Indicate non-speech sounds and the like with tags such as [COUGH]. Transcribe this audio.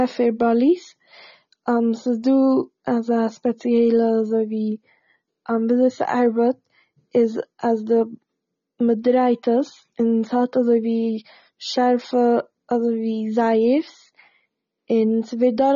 פעפער באליס. [HESITATION] ס'איז דא אזא ספעציעלע אזויווי... [HESITATION] וויזוי ס'ארבעט איז אז די- מ'דרייט עס און ס'האט אזויווי שארפע אזויווי זייערס און ס'ווערט